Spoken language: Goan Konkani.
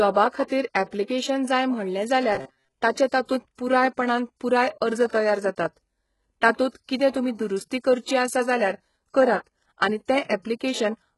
जोबा खातीर एप्लीकेशन जाय म्हणलें जाल्यार ताचें तातूंत पुरायपणान पुराय अर्ज तयार जाता, तातूंत कितें तुमी दुरुस्ती करची आसा जाल्यार करात आनी तें एप्लीकेशन